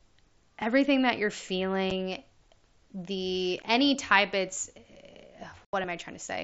everything that you're feeling, the any type it's what am I trying to say?